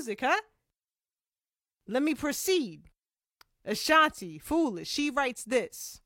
huh? Let me proceed. Ashanti, foolish, she writes this.